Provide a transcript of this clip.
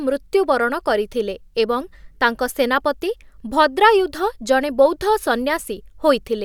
ମୃତ୍ୟୁବରଣ କରିଥିଲେ ଏବଂ ତାଙ୍କ ସେନାପତି ଭଦ୍ରାୟୁଧ ଜଣେ ବୌଦ୍ଧ ସନ୍ନ୍ୟାସୀ ହୋଇଥିଲେ